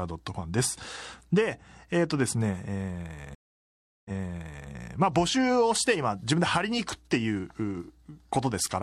ラドットファンです。で、えっ、ー、とですね、えー、まあ募集をして今自分で貼りに行くっていうことですか